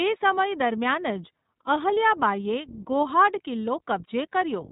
સમય દરમિયાન જ અહલ્યાબાઈએ ગોહાડ કિલ્લો કબજે કર્યો.